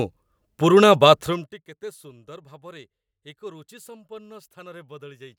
ପୁରୁଣା ବାଥରୁମଟି କେତେ ସୁନ୍ଦର ଭାବରେ ଏକ ରୁଚିସମ୍ପନ୍ନ ସ୍ଥାନରେ ବଦଳି